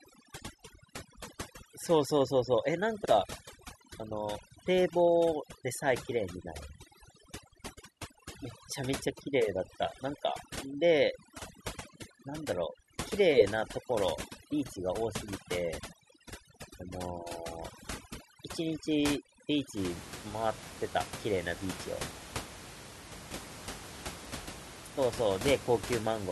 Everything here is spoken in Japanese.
そうそうそうそう。え、なんか、あの、堤防でさえ綺麗みたいな。めっちゃめちゃ綺麗だった。なんか、で、なんだろう、綺麗なところ、ビーチが多すぎて、あのー一日ビーチ回ってた。綺麗なビーチを。そうそう。で、高級マンゴ